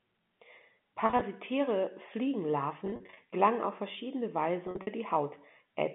Parasitäre Fliegenlarven gelangen auf verschiedene Weise unter die Haut: